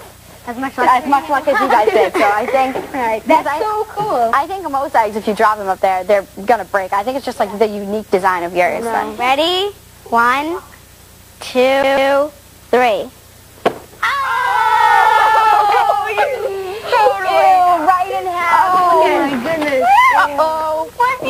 to have as much luck as, much luck as you guys did. So I think right. that's I, so cool. I think most eggs, if you drop them up there, they're gonna break. I think it's just like the unique design of yours. Ready? One, two, three. Ah! Oh! oh you totally Ew, right in half. Oh, oh my goodness. Uh oh.